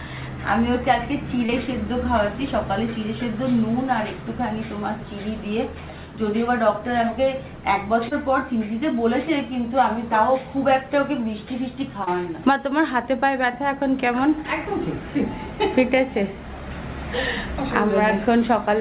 আমি ওকে আজকে চিড়ে সেদ্ধ খাওয়াচ্ছি সকালে চিড়ে সেদ্ধ নুন আর একটুখানি তোমার চিনি দিয়ে যদিও বা ডক্টর আমাকে এক বছর পর চিন্তিতে বলেছে কিন্তু আমি তাও খুব একটা ওকে মিষ্টি ফিষ্টি খাওয়াই না মা তোমার হাতে পায়ে ব্যথা এখন কেমন একদম ঠিক ফিট ফিট আছে আমরা এখন সকালের